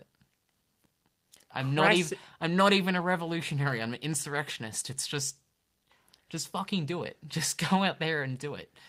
I'm not even. I'm not even a revolutionary. I'm an insurrectionist. It's just just fucking do it. Just go out there and do it.